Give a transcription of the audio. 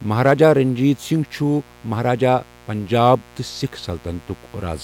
محراجا رَنٛجیٖت سِنٛگھ چهـُ محراجا پَعَنٛجاب تہٕ سکھ سلطنتک رازٕ.